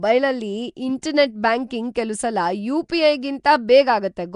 ಮೊಬೈಲಲ್ಲಿ internet banking ಕೆಲುಸಲ ಯು.ಪಿ.ಐ.ಗಿಂತ ಬೇಗ ಆಗತ್ತೆ,